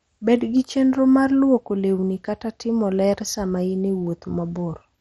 Bed gi chenro mar lwoko lewni kata timo ler sama in e wuoth mabor.